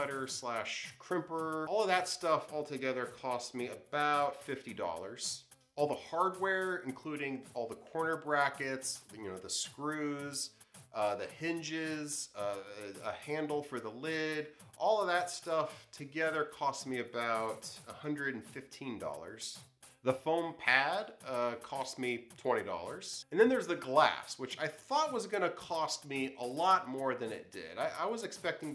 cutter slash crimper. All of that stuff altogether cost me about $50. All the hardware, including all the corner brackets, you know, the screws, uh, the hinges, uh, a handle for the lid, all of that stuff together cost me about $115. The foam pad uh, cost me $20. And then there's the glass, which I thought was gonna cost me a lot more than it did. I, I was expecting